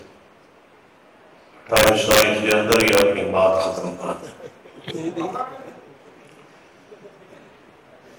time تاریخ کے اندر ہی اپنی بات ختم کر دیں